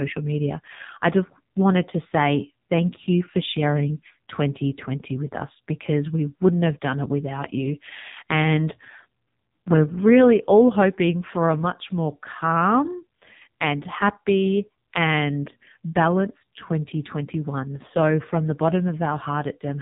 social media. I just wanted to say thank you for sharing 2020 with us because we wouldn't have done it without you. And we're really all hoping for a much more calm and happy and balanced 2021. So, from the bottom of our heart at Derm